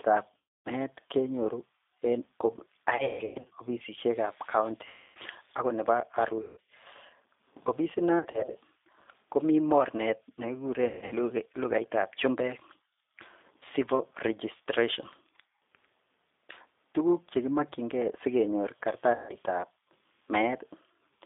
meet kenyoru en aenge en ofisisiekab kaonti agot nebo arusi. Ofisinotet komi mornet nekikuren en lugaitab chumbek civil registration. Tuguk chekimakyinge sigenyor kartasitab meet,